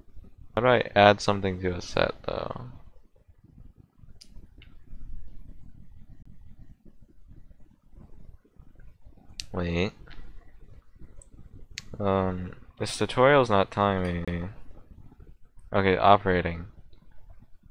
How do I add something to a set though? Wait. Um, this tutorial's not telling me. Okay, operating.